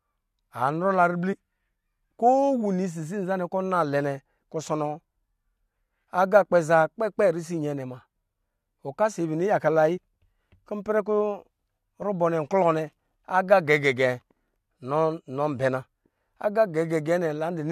anrɔ la ribli kowini isisi kɔ ɔnna lɛnɛ kusɔnɔ was aga kpɛ zaa kpɛ kpɛ risi inyɛɛ nɛ muna. ɔkasi abi ni yaka la ayi kɔ ipɛrɛ kɔ rubɔ nɛn klɔ nɛ aga gɛɛgɛ gɛ nɔn bɛ na aga gɛɛgɛ gɛ nɛ nɔn bɛ